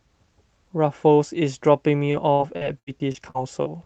Rufus is dropping me off at British Council